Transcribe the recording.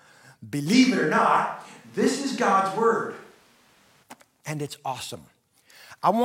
Believe it or not, this is God's word, and it's awesome. I want